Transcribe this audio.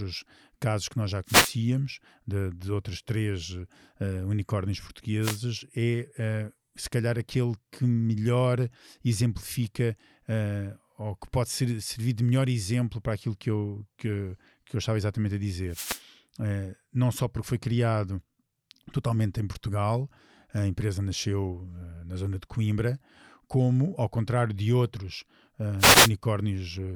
outros casos que nós já conhecíamos, de, de três uh, unicórnios portugueses, é uh, se calhar aquele que melhor exemplifica ou que pode ser, servir de melhor exemplo para aquilo que eu, que, que eu estava exatamente a dizer. não só porque foi criado totalmente em Portugal, a empresa nasceu na zona de Coimbra, como, ao contrário de outros uh, unicórnios